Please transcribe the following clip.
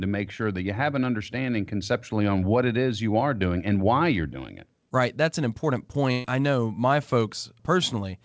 to make sure that you have an understanding conceptually on what it is you are doing and why you're doing it. Right. That's an important point. I know my folks personally